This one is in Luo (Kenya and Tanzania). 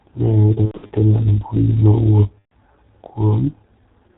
Ne oyudo ote mag mbui ma owuok kuom